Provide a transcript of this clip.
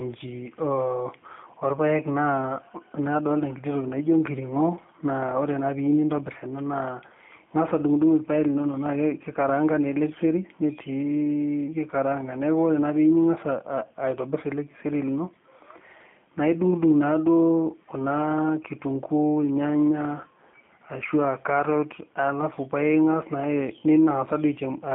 ominchi ,orpaek naa adolta enkiti toki naijo enkiringo .Naa ore naa peyieu nintobir ena naa ingas adungdung irpaek linonok , naa kikaranga naa ele kiseri , netii , kikaranga, niaku ore naa piyieu ningasa aitobir ele keseri lino , naa idungdung naaduo kitunguu, irnyanya ashua carrot , alafu paa ingas naa , nitangasa duo aichemsha